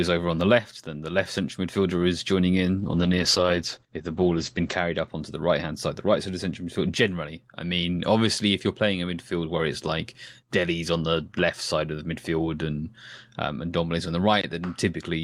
is over on the left, then the left central midfielder is joining in on the near side. If the ball has been carried up onto the right hand side, the right side of central midfield. Generally, I mean, obviously, if you're playing a midfield where it's like Dele's on the left side of the midfield and um, and Domini's on the right, then typically